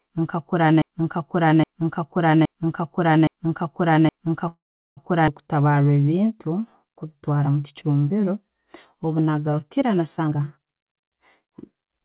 kutabara ebiintu, mbitwara omukichumbiiro. Obwenagarukiire, n kasanga,